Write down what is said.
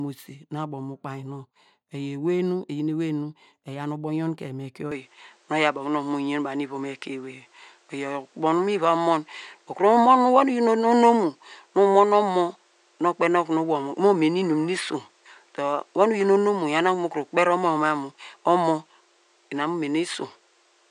imomosi nu abo mu ukpainy nonw eyor ewey nu eyin ewey nu eyah nu ubo yonke me kie oyi nu oyi abo okuno mo yen banu ivom ekein ewey yor, oyor ubo nu mi va mon, ukum mon wir nu uyin onomo nu umon omo nu okpeiny okunu, mo mene inum nu isom dor wor nu uyin onome nyah okunu mu kuru kperi omo yor mam mu, omo ina nu mu mene isom,